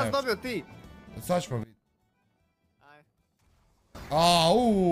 Šta si dobio ti? Sad ćemo vidjeti. Aj. A,